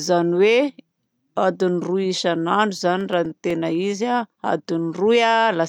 izany hoe adiny roa isanandro zany raha ny tena izy adiny roa